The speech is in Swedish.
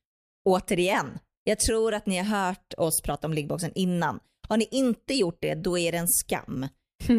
Återigen, jag tror att ni har hört oss prata om liggboxen innan. Har ni inte gjort det, då är det en skam. Hmm.